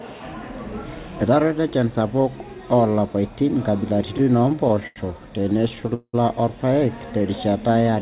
Etareto enchan sapuk oalapaitin nkabilaritin oompoosho teneshula orpaek terishata yare.